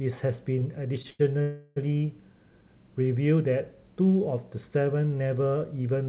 it's has been additionally revealed that two of the seven never even